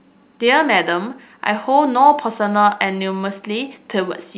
dear Madam I hold no personal animosity towards